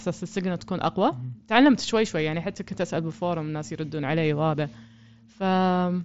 اساس السيجنال تكون اقوى تعلمت شوي شوي يعني حتى كنت اسال بالفورم الناس يردون علي وهذا ف